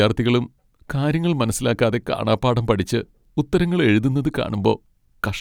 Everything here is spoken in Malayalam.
വിദ്യാർത്ഥികളും കാര്യങ്ങൾ മനസ്സിലാക്കാതെ കാണാപ്പാഠം പഠിച്ച് ഉത്തരങ്ങൾ എഴുതുന്നത് കാണുമ്പോ